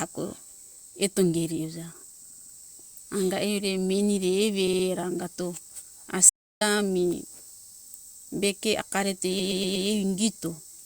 hako eto geri euja anga ere meni re eve era angato a ami be ke akarete er ingito